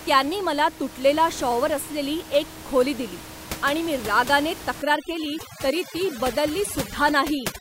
त्यांनी मला तुटलेला शॉवर असलेली एक खोली दिली आणि मी रागाने तक्रार केली तरी ती बदललीसुद्धा नाही.